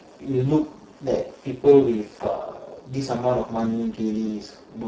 you look at people with err this amount of money daily is you know